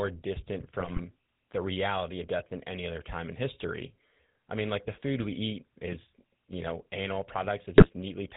distant from the reality of death than any other time in history. I mean, like the food we eat is, you know, animal products. It's just neatly